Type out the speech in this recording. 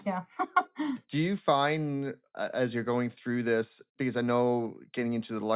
yeah do you find as you're going through this because i know getting into the